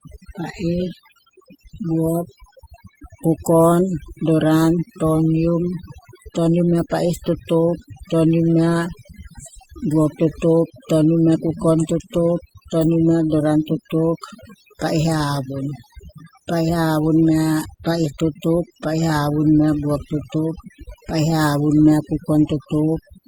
Pa'eh, buok, ku- kukon, doran, tonium. Tonium mea pa'eh to tok, tonium mea buok to tok, tonium mea kukon to tok, tonium mea doran to tok, pa'eh a havun. Pa'eh a havun mea pe'eh to tok, pa'eh a havun mea buok to tok, pa'eh a havun mea kukon to tok,